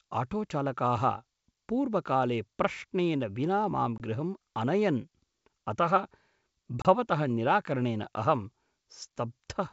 आटोचालकाः पूर्वकाले प्रश्नेन विना मां गृहम् अनयन्, अतः भवतः निराकरणेन अहं स्तब्धः